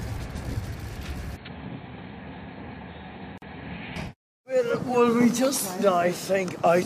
Well, we just, I think, out